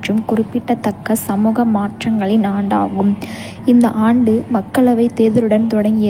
மற்றும் குறிப்பிடத்தக்க சமூக மாற்றங்களின் ஆண்டாகும். இந்த ஆண்டு மக்களவைத் தேர்தலுடன் தொடங்கியது,